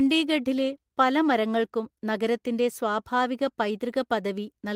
ചണ്ഡീഗഡിലെ പല മരങ്ങൾക്കും നഗരത്തിന്റെ സ്വാഭാവിക പൈതൃക പദവി